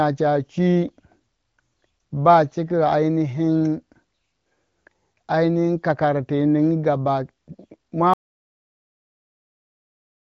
ya cha chui bachuku ainihin aihini ka kar ti yinin mua